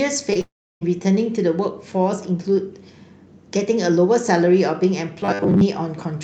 faced returning to the workforce include getting a lower salary or being employed only on